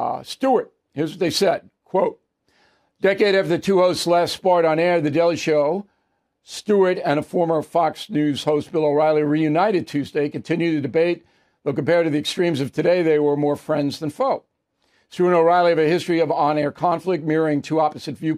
Stewart. Here's what they said, quote, decade after the two hosts last sparred on air, The Daily Show, Stewart and a former Fox News host, Bill O'Reilly, reunited Tuesday, continued the debate, though compared to the extremes of today, they were more friends than foe. Stewart and O'Reilly have a history of on air conflict, mirroring two opposite